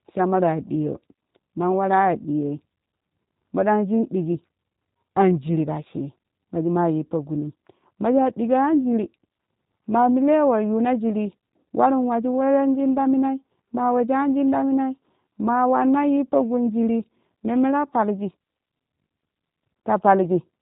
sha ma ta ya diyoo man waraa ya ɗiyooi moɗang shin ɗiki anjiri ta shii ma shi ma yippo gunim majaa diƙo anjiri ma milee wa yuuna jirii waru ware weejenjin la minai maa wesshaanjin ta minai ma nannai yippo gun jirii memme ta palji ta palji